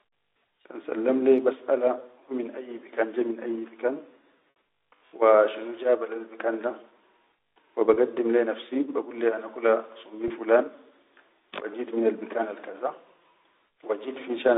kan sallam le basʼala hu min ayyi bikan ja min ayyi bikan wa shunu jaba lel bikan da, wa bagaddim le nafsi, bagul le ana kula summi fulan, wa jeet minal bikan al-kaza, wa jit finshanal